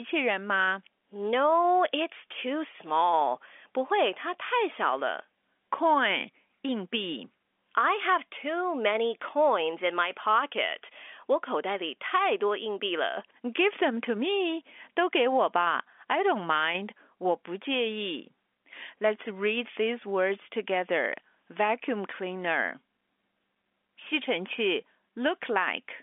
器人吗？No, it's too small. 不会，它太小了。Coin 硬币。I have too many coins in my pocket. 我口袋里太多硬币了。Give them to me. 都给我吧。I don't mind. 我不介意。Let's read these words together. Vacuum cleaner. 吸尘器 look like